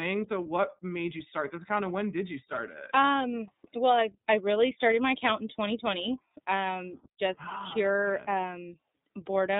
so what made you start this account and when did you start it um well i, I really started my account in 2020 um just oh, pure okay. um boredom